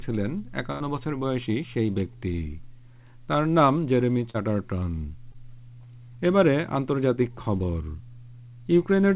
করেছিলেন একান্ন বছর বয়সী সেই ব্যক্তি তার নাম জেরেমি চাটারটন এবারে আন্তর্জাতিক খবর ইউক্রেনের